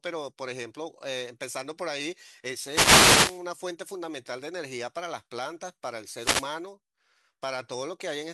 pero por ejemplo, eh, empezando por ahí, esa es un- una fuente fundamental de energía para las plantas, para el ser humano, para todo lo que hay en